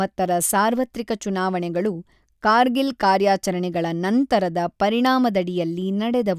ಸಾರ್ವತ್ರಿಕ ಚುನಾವಣೆಗಳು ಕಾರ್ಗಿಲ್ ಕಾರ್ಯಾಚರಣೆಗಳ ನಂತರದ ಪರಿಣಾಮದಡಿಯಲ್ಲಿ ನಡೆದವು.